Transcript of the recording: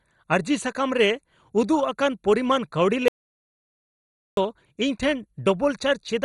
ᱟᱨᱡᱤᱥᱟᱠᱟᱢ ᱨᱮ ᱩᱫᱩᱜ ᱟᱠᱟᱱ ᱯᱚᱨᱤᱢᱟᱱ ᱠᱟᱹᱣᱰᱤ ᱞᱮ ᱱᱤᱛᱚᱜ ᱤᱧ ᱴᱷᱮᱱ ᱰᱟᱵᱚᱞ ᱪᱟᱨᱡ ᱪᱮᱫᱟᱜ